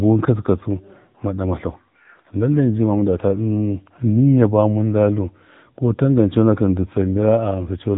buwɨn katsɨ katsu ma ɗamatlau, lalle njiji mɨn mɨn data nɨyya ba mɨn dalu kɔtangan cɔnakɨn dɨ tsam mira a ghɨnsɨ